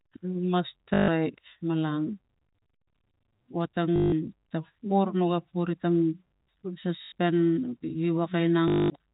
mas tarai malang wotang pur nuga puri tang sosopen iwokai inang